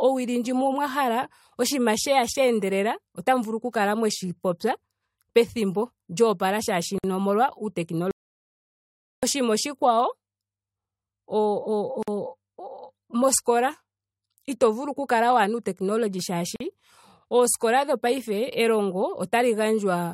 owili ndji mwa hala. oshinima sheya sheendelela. otamu vulu mu kale mweshi popya pethimbo lyoopala shaashino omolwa uu technology. Oshinima oshikwawo o- o- o moskola ito vulu oku kala waahena uu technology shaashi ooskola dhopaife elongo otali gandjwa